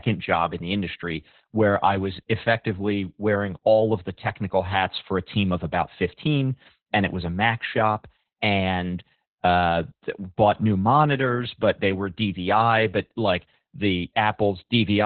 job in the industry where I was effectively wearing all of the technical hats for a team of about 15 and it was a Mac shop and uh, bought new monitors, but they were DVI, but like the Apple's DVI